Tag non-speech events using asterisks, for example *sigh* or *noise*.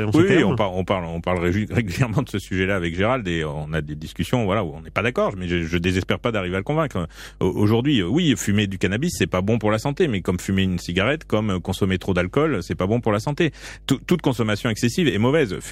en ce on, on, parle, on *laughs* régulièrement de ce sujet-là avec Gérald et on a des discussions voilà, où on n'est pas d'accord, mais je, ne désespère pas d'arriver à le convaincre. Aujourd'hui, oui, fumer du cannabis, c'est pas bon pour la santé, mais comme fumer une cigarette, comme consommer trop d'alcool, c'est pas bon pour la santé toute consommation excessive est mauvaise.